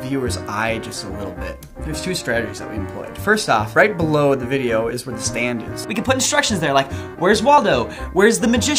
viewer's eye just a little bit. There's two strategies that we employed. First off, right below the video is where the stand is. We can put instructions there like, where's Waldo? Where's the magician?